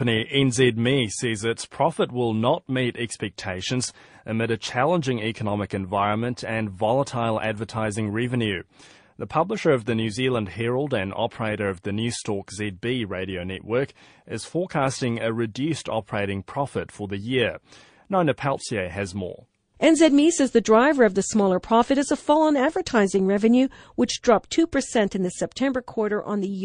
NZME says its profit will not meet expectations amid a challenging economic environment and volatile advertising revenue. The publisher of the New Zealand Herald and operator of the Newstalk ZB radio network is forecasting a reduced operating profit for the year. Nona Pelletier has more. NZME says the driver of the smaller profit is a fall in advertising revenue, which dropped 2% in the September quarter on the year